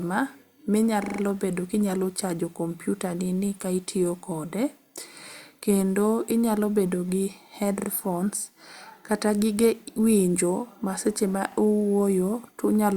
minyalo bedo kinyalo chajo kompiutanini ka itiyokode. Kendo inyalo bedo gi headphones kata gige winjo ma seche ma owuoyo tunyalo